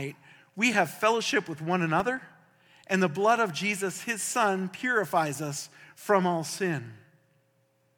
we have fellowship with one another and the blood of Jesus, his son, purifies us from all sin.